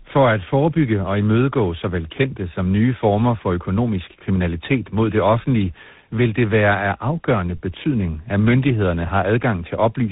For at forebygge og imødegå såvel kendte som nye former for økonomisk kriminalitet mod det offentlige, vil det være af afgørende betydning, at myndighederne har adgang til oplysninger